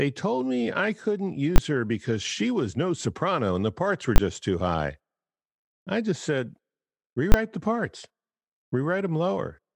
They told me I couldn't use her because she was no soprano and the parts were just too high. I just said, rewrite the parts, rewrite them lower.